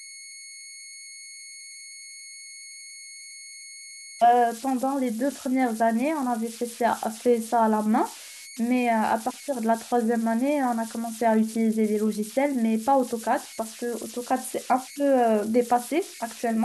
Euh, pendant les deux premières années, on avait fait ça, fait ça à la main, mais euh, à partir de la troisième année, on a commencé à utiliser des logiciels, mais pas AutoCAD, parce que AutoCAD, c'est un peu euh, dépassé actuellement,